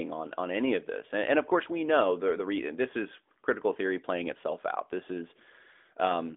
on on any of this. And, and of course, we know the the re- this is critical theory playing itself out. This is um,